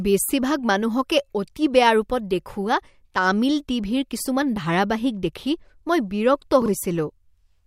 বেছিভাগ মানুহকে অতি বেয়া ৰূপত দেখুওৱা তামিল টিভিৰ কিছুমান ধাৰাবাহিক দেখি মই বিৰক্ত হৈছিলোঁ।